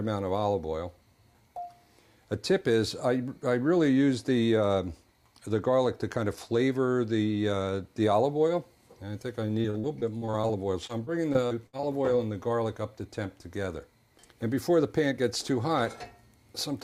amount of olive oil. A tip is I, I really use the uh, the garlic to kind of flavor the, uh, the olive oil. And I think I need a little bit more olive oil. So I'm bringing the olive oil and the garlic up to temp together. And before the pan gets too hot, sometimes